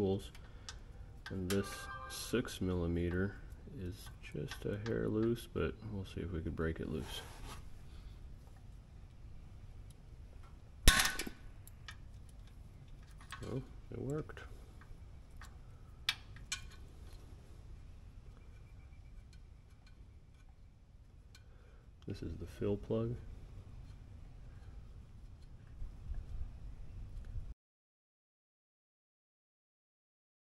tools and this six millimeter is just a hair loose but we'll see if we could break it loose Oh, it worked this is the fill plug